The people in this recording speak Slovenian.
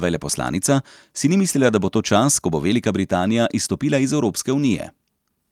veleposlanica, si ni mislila, da bo to čas, ko bo Velika Britanija izstopila iz Evropske unije.